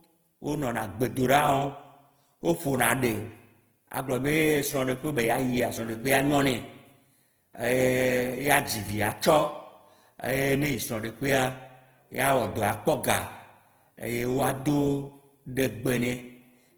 wo nɔna gbedoɖa wɔm aƒoɖe agblɔ be srɔ̃ɖeƒe be dza yia, srɔ̃ɖeƒea anyonɛ, ya dzivi atsɔ, eye ne eyi srɔ̃ɖeƒea, ye awɔdɔ akpɔ ga, ye woado ɖegbe nɛ,